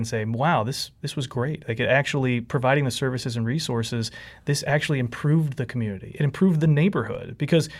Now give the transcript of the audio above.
and say, "Wow, this this was great. Like it actually providing the services and resources. This actually improved the community. It improved the neighborhood because."